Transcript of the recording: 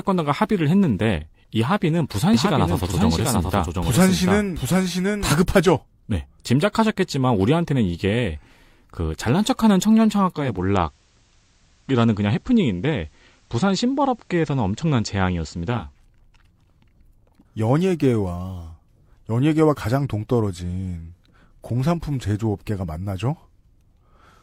채권단과 합의를 했는데 이 합의는 부산시가 나서서 조정을 했습니다. 부산시는 다급하죠. 네. 짐작하셨겠지만 우리한테는 이게 그 잘난 척하는 청년 청학과의 몰락이라는 그냥 해프닝인데 부산 신발업계에서는 엄청난 재앙이었습니다. 연예계와 연예계와 가장 동떨어진 공산품 제조업계가 만나죠?